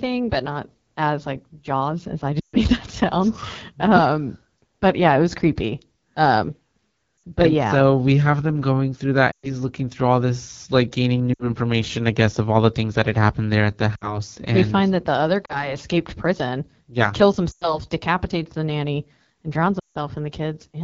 thing, but not as like Jaws as I just made that sound. Um, but yeah, it was creepy. Um, but and yeah. So we have them going through that. He's looking through all this, like gaining new information, I guess, of all the things that had happened there at the house. And we find that the other escaped prison. Yeah. Kills himself, decapitates the nanny, and drowns himself and the kids in,